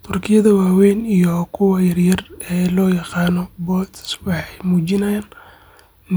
waxee mujinayin